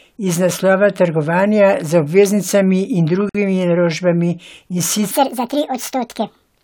iz naslova trgovanja z obveznicami in drugimi naložbami, in sicer za tri odstotke.